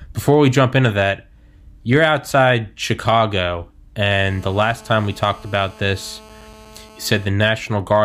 before we jump into that, you're outside Chicago, and the last time we talked about this, you said the National Guard